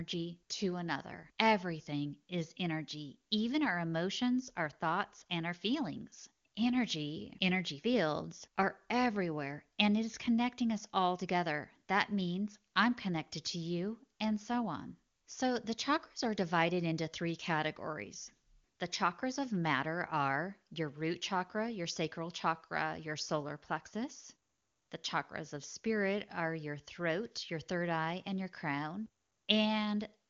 energy to another. Everything is energy, even our emotions, our thoughts, and our feelings energy, energy fields are everywhere and it is connecting us all together. That means I'm connected to you and so on. So the chakras are divided into three categories. The chakras of matter are your root chakra, your sacral chakra, your solar plexus. The chakras of spirit are your throat, your third eye, and your crown. And